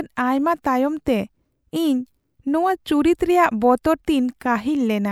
ᱟᱭᱢᱟ ᱛᱟᱭᱚᱢ ᱛᱮ , ᱤᱧ ᱱᱚᱣᱟ ᱪᱩᱨᱤᱛ ᱨᱮᱭᱟᱜ ᱵᱚᱛᱚᱨ ᱛᱤᱧ ᱠᱟᱹᱦᱤᱞ ᱞᱮᱱᱟ